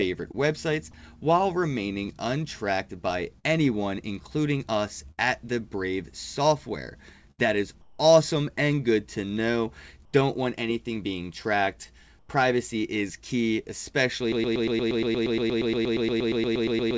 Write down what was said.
favorite websites while remaining untracked by anyone, including us at the Brave software. That is awesome and good to know. Don't want anything being tracked. Privacy is key, especially